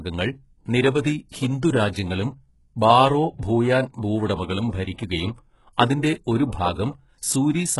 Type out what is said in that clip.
ഭാഗങ്ങൾ നിരവധി ഹിന്ദു രാജ്യങ്ങളും ബാറോ ഭൂയാൻ ഭൂവുടമകളും ഭരിക്കുകയും അതിന്റെ ഒരു ഭാഗം സൂരി